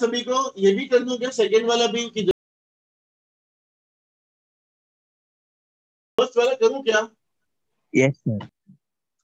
सभी को ये भी कर दूं क्या सेकंड वाला भी की फर्स्ट वाला करूं क्या यस सर